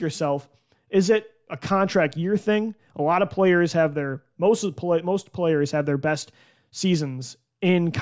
yourself is it a contract year thing? A lot of players have their, most, of play, most players have their best seasons in